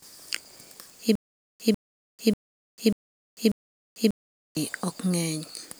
ok ng'eny.